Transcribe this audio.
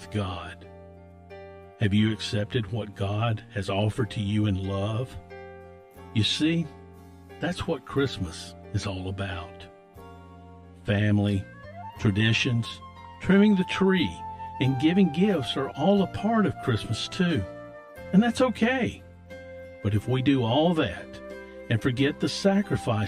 God. Have you accepted what God has offered to you in love? You see, that's what Christmas is all about family, traditions, trimming the tree, and giving gifts are all a part of Christmas, too. And that's okay. But if we do all that and forget the sacrifice